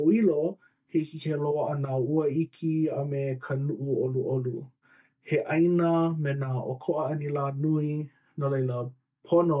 hoʻoilo, hiki ke loaʻa nā ua iki a me ka nuʻu ʻoluʻolu. He ʻāina me nā ʻokoʻa anilā nui, no laila pono